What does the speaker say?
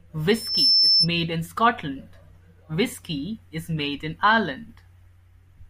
Whisky is made in Scotland; whiskey is made in Ireland.